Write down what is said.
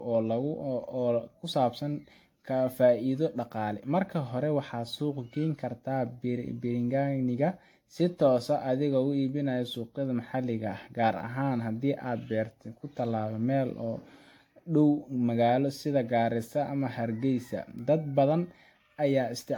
oo lagu kasban karo faa’iido dhaqaale: Marka hore, waxaad suuq geeyn kartaa biringaniga si toos ah adigoo ka iibinaya suuqyada maxalliga ah, gaar ahaan haddii aad beerta ku taallo meel u dhow magaalo sida Garissa ama Hargeisa. Dad badan ayaa